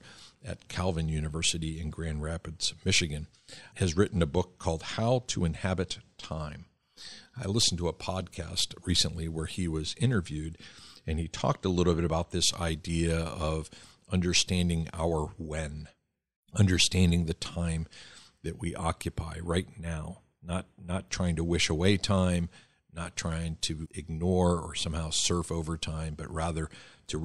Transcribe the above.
at Calvin University in Grand Rapids, Michigan, has written a book called How to Inhabit Time. I listened to a podcast recently where he was interviewed and he talked a little bit about this idea of understanding our when, understanding the time that we occupy right now, not not trying to wish away time, not trying to ignore or somehow surf over time, but rather to